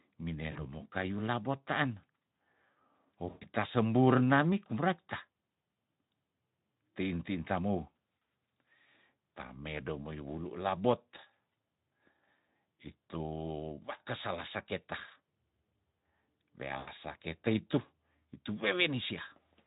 minedomo kayu labotaan wokita sembur namik murah kita tein tin tamou ta medo muyu wulu labot hitu wake sela saketa weala saketei tuh itu wewene siah